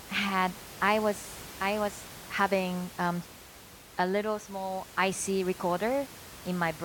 had, I was, I was having um, a little small IC recorder in my